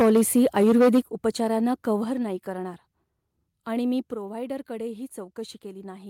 Policy आयुर्वेदिक उपचारांना cover नाही करणार आणि मी प्रोव्हाईडरकडेही चौकशी केली नाही.